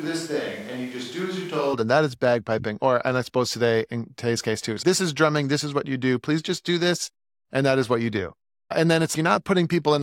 this thing, and you just do as you're told, and that is bagpiping. Or, and I suppose today, in today's case too, this is drumming, this is what you do. Please just do this, and that is what you do. And then it's you're not putting people in